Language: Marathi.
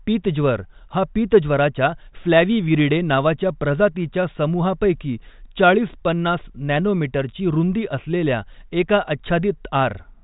पीतज्वर हा पीतज्वराच्या फ्लॅविविरिडे नावाच्या प्रजातीच्या समूहापैकी चाळीस पन्नास नॅनो मीटरची रुंदी असलेल्या एका आच्छादित आर.